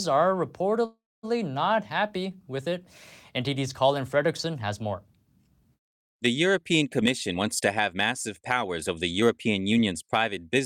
are reportedly not happy with it. NTD's Colin Fredrickson has more. The European Commission wants to have massive powers over the European Union's private